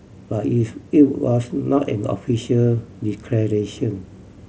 but it's it was not an official declaration